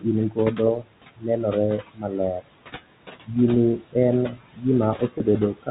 in godo nenore maler. Gini en gima osebedo ka